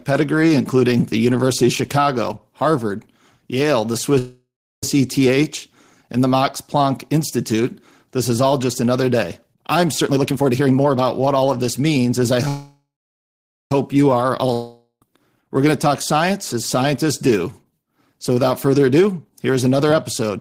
pedigree including the University of Chicago, Harvard, Yale, the Swiss ETH, and the Max Planck Institute, this is all just another day. I'm certainly looking forward to hearing more about what all of this means, as I hope you are also. We're going to talk science as scientists do. So without further ado, here is another episode